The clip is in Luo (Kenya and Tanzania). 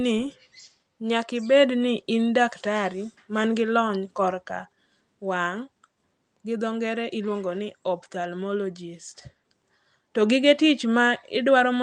nyaka ibed ni in daktari manigi lony korka wang' ,gi dho ngere iluongo ni opthalmologist. To gige tich ma idwaro